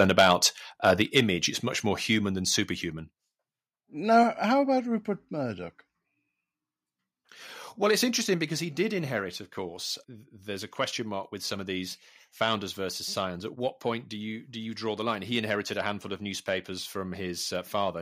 about uh, the image; it's much more human than superhuman. Now, how about Rupert Murdoch? Well, it's interesting because he did inherit, of course. There's a question mark with some of these founders versus scions. At what point do you do you draw the line? He inherited a handful of newspapers from his uh, father